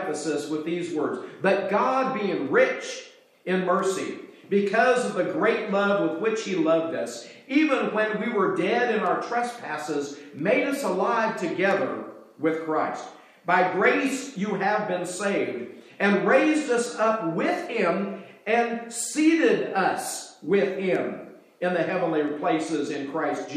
Ephesus with these words But God, being rich in mercy, because of the great love with which he loved us, even when we were dead in our trespasses, made us alive together with Christ. By grace you have been saved and raised us up with him and seated us with him in the heavenly places in Christ